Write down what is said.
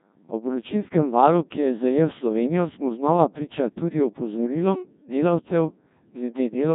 Ob vročinskem valu, ki je zajel Slovenijo, smo znova priča tudi opozorilom delavcev glede